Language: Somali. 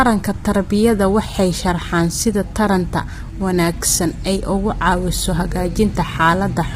Taranka tarbiyada waxay sharxaan sida taranta wanaagsani ay uga caawiso hagaajinta xaalada